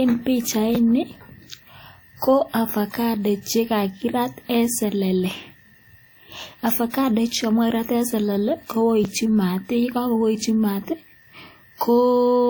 en pichaini, ko avocado chegakirat en selele. Avocado ichu amun kagirat en selele ko koetyi maat, ye kagoetyi maat